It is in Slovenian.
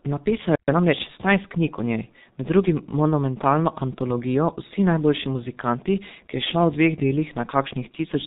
Napisal je namreč šestnajst knjig o njej, med drugim monumentalno antologijo Vsi najboljši muzikanti, ki je izšla v dveh delih na kakšnih tisoč